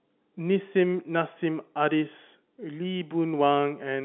Nissim Nassim Adis Lee Boon Wang